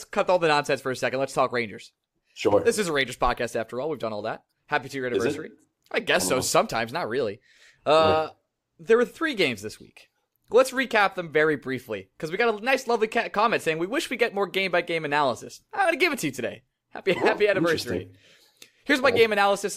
cut all the nonsense for a second. Let's talk Rangers. Sure. This is a Rangers podcast after all. We've done all that. Happy two year anniversary. I guess I so. Know. Sometimes, not really. Uh, yeah. There were three games this week. Let's recap them very briefly because we got a nice, lovely comment saying we wish we get more game by game analysis. I'm gonna give it to you today. Happy, oh, happy anniversary. Here's my oh. game analysis